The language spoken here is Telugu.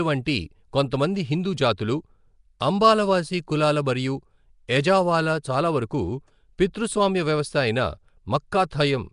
వంటి కొంతమంది హిందూ జాతులు, అంబాలవాసి కులాలు మరియు ఎజావాలు చాలావరకు, పితృస్వామ్య వ్యవస్థ అయిన మక్కాథయం